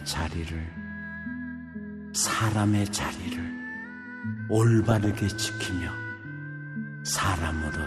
자리를, 사람의 자리를 올바르게 지키며 사람으로서